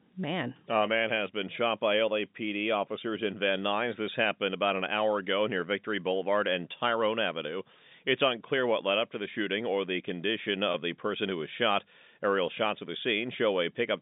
Man. A man has been shot by LAPD officers in Van Nuys. This happened about an hour ago near Victory Boulevard and Tyrone Avenue. It's unclear what led up to the shooting or the condition of the person who was shot. Aerial shots of the scene show a pickup